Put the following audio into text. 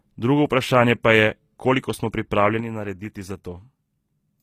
Drugo vprašanje pa je, koliko smo pripravljeni narediti za to.